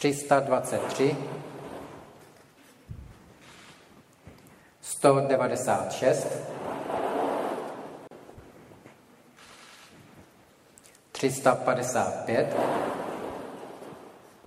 323, 196, 355,